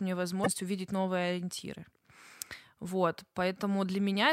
мне возможность увидеть новые ориентиры. Вот, поэтому для меня